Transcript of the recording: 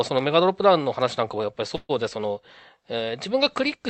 そのメガドロップダウンの話なんかもやっぱりそうで、その、えー、自分がクリック